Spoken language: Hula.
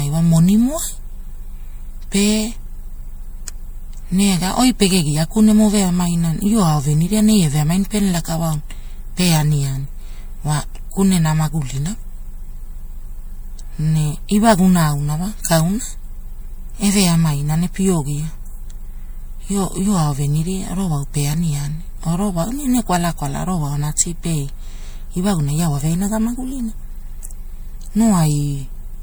wa monimo, pe nega oi pe gia kuremu ove amaina, io ao veniria neia eve amaina pene laka wau pe aniani. Wa kunena magulina, ne iwaguna auna wa kauna e eve amaina pio gia io, io ao veniria rowau pe aniani, rowau nee ene kwala kwala rowau tii pe ii, iwaguna ia wave aina gamagulina, noo ai